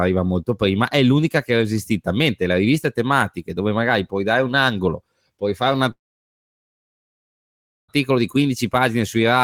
arriva molto prima, è l'unica che è resistita, mentre le riviste tematiche dove magari puoi dare un angolo puoi fare un articolo di 15 pagine sui